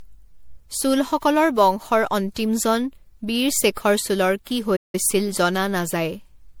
চোলসকলৰ বংশৰ অন্তিমজন, বিৰশেখৰ চোলৰ কি হৈছিল জনা নাযায়।